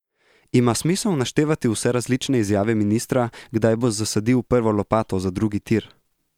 Ima smisel naštevati vse različne izjave ministra, kdaj bo zasadil prvo lopato za drugi tir?